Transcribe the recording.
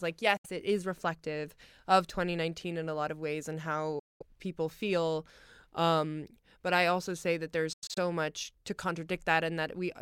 like yes, it is reflective of 2019 in a lot of ways and how people feel um, but I also say that there's so much to contradict that, and that we